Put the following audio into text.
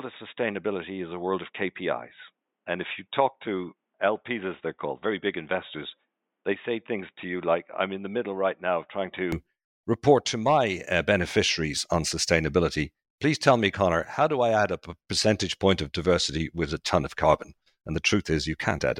of sustainability is a world of KPIs. And if you talk to LPs, as they're called, very big investors, they say things to you like, I'm in the middle right now of trying to report to my uh, beneficiaries on sustainability. Please tell me, Conor, how do I add up a percentage point of diversity with a ton of carbon? And the truth is, you can't add